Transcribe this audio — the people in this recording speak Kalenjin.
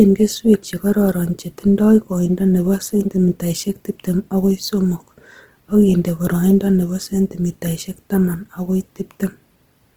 keswek che kororon che tindoi koindo nebo sentimitaishek tiptem agoi sosom ak inde boroindo nebo sentimitaishek taman agoi tiptem